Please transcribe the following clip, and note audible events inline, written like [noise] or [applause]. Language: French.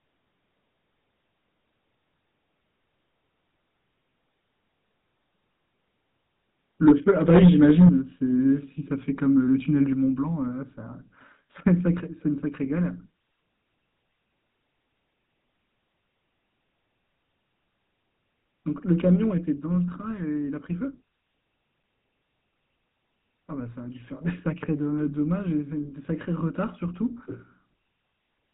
Le feu, ah bah oui, j'imagine, c'est, si ça fait comme le tunnel du Mont Blanc, euh, ça, [laughs] c'est une sacrée, c'est une sacrée galère. Donc le camion était dans le train et il a pris feu? Ah bah ça a dû faire des sacrés do- dommages et des sacrés retards surtout.